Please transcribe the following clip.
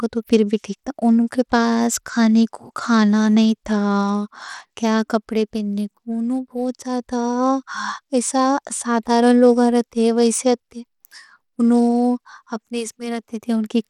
کو تو پھر بھی ٹھیک تھا。انوں کے پاس کھانے کو کھانا نہیں تھا، کیا کپڑے پہننے کوں。انوں بہت زیادہ سادھا لوگاں رہتے، ویسے ہوتے، انوں اپنے میں رہتے تھے。ان کے